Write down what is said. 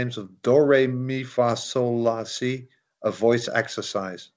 names do, re, mi, fa, sol, la, si a voice exercise